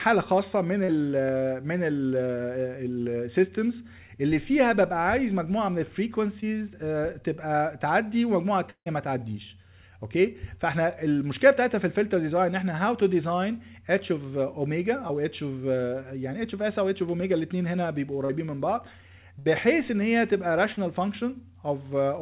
حاله خاصه من ال من السيستمز اللي فيها ببقى عايز مجموعه من الفريكونسيز آه، تبقى تعدي ومجموعه تانية ما تعديش اوكي فاحنا المشكله بتاعتها في الفلتر ديزاين ان احنا هاو تو ديزاين اتش اوف اوميجا او اتش اوف آه، يعني اتش اوف اس او اتش اوف اوميجا الاثنين هنا بيبقوا قريبين من بعض بحيث ان هي تبقى راشونال فانكشن اوف